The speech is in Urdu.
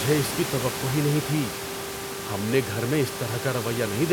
مجھے اس کی توقع ہی نہیں تھی۔ ہم نے گھر میں اس طرح کا رویہ نہیں